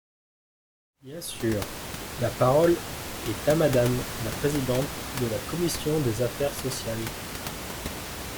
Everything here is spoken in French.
Bien sûr ! La parole est à Madame la présidente de la commission des affaires sociales.